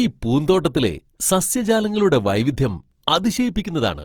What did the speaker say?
പൂന്തോട്ടത്തിലെ സസ്യജാലങ്ങളുടെ വൈവിധ്യം അതിശയിപ്പിക്കുന്നതാണ്.